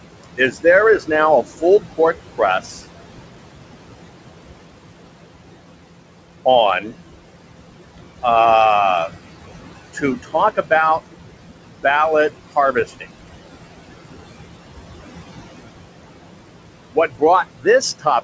is there is now a full court press on uh, to talk about ballot harvesting. What brought this topic